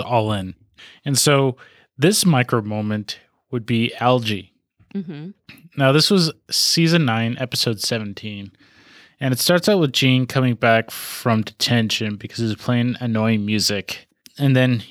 all in. And so this micro moment would be algae. Mm-hmm. Now this was season nine, episode seventeen, and it starts out with Gene coming back from detention because he's playing annoying music, and then